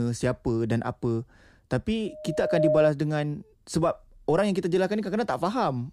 siapa dan apa. Tapi kita akan dibalas dengan sebab orang yang kita jelaskan ni kadang-kadang tak faham